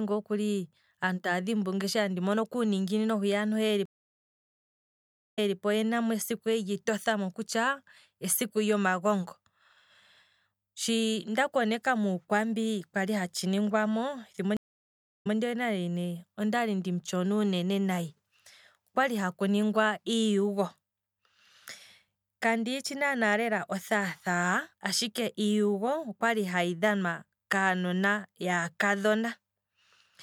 nenge okuli aantu taa dhimbulukwa ngaashi handi mono kuuninginino hwiya aantu yena esiku yeli to thamo kutya, esiku lyomagongo, shi nda koneka muukwambi kwali hatshi ningwamo, ethimbo ndiya okwali ndimutshona uunene, okwali haku dhimbulukwa iiyugo, kandi yitshi naana lela othaathaa, ashike iiyugo okwali hayi dhanwa kaanona yaakadhona,